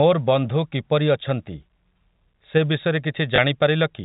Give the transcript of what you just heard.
ମୋର୍ ବନ୍ଧୁ କିପରି ଅଛନ୍ତି, ସେ ବିଷୟରେ କିଛି ଜାଣିପାରିଲ କି ।